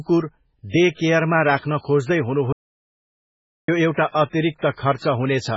कुकुर डेकेयरमा राख्न खोज्दै हुनुहुन्छ यो एउटा अतिरिक्त खर्च हुनेछ।